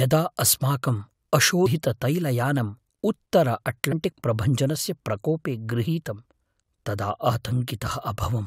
यदा अस्माकम् अशोधिततैलयानम् उत्तरअट्लाण्टिक्प्रभञ्जनस्य प्रकोपे गृहीतं तदा आतङ्कितः अभवम्।